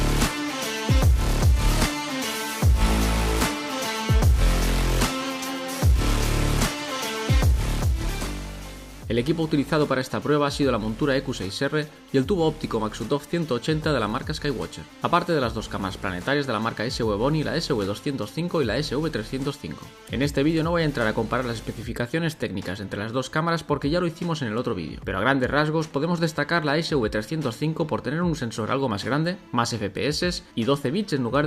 El equipo utilizado para esta prueba ha sido la montura EQ6R y el tubo óptico Maxutov 180 de la marca Skywatcher, aparte de las dos cámaras planetarias de la marca SW Bonnie, la SW205 y la SW305. En este vídeo no voy a entrar a comparar las especificaciones técnicas entre las dos cámaras porque ya lo hicimos en el otro vídeo, pero a grandes rasgos podemos destacar la SW305 por tener un sensor algo más grande, más FPS y 12 bits en lugar